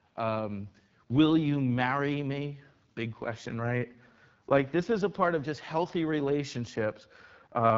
Um, will you marry me? Big question, right? Like, this is a part of just healthy relationships.